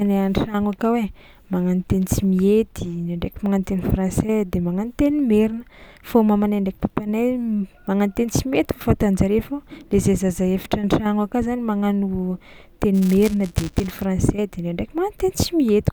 an-tragno akao ai: magnano teny tsimihety, ndraindraiky magnano teny français de magnano teny merina fô mamanay ndraiky papanay magnano tsimihety fatan-jare fô le zahay zaza efatra an-tragno aka zany magnano teny merina de teny français de ndraindraiky magnano teny tsimihety